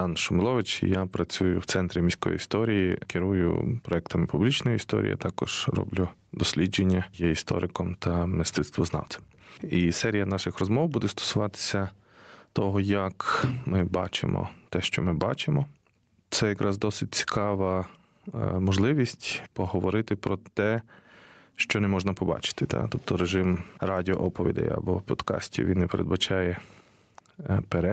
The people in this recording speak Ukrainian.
Шумилович. Я працюю в центрі міської історії, керую проектами публічної історії. Також роблю дослідження, є істориком та мистецтвознавцем. І серія наших розмов буде стосуватися того, як ми бачимо те, що ми бачимо. Це якраз досить цікава е, можливість поговорити про те, що не можна побачити. Та? Тобто режим радіооповідей або подкастів він не передбачає е,